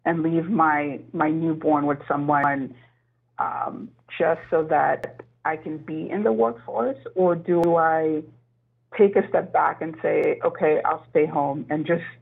and leave my my newborn with someone um, just so that I can be in the workforce, or do I take a step back and say, okay, I'll stay home and just,